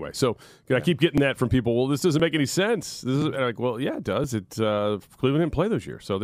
so yeah. I keep getting that from people. Well, this doesn't make any sense. This is like, well, yeah, it does. It uh, Cleveland didn't play those years, so there